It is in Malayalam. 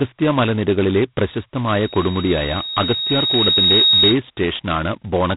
അഗസ്ത്യ മലനിരകളിലെ പ്രശസ്തമായ കൊടുമുടിയായ അഗസ്ത്യാർകൂടത്തിൻ്റെ ബേസ് സ്റ്റേഷനാണ്